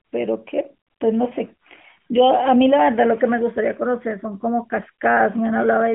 pero qué, pues no sé. Yo, a mí la verdad, lo que me gustaría conocer son como cascadas. Me han hablado